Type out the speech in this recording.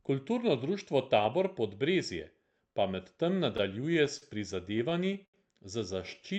Kulturno društvo Tabor Podbrezje pa medtem nadaljuje s prizadevanji za zaščito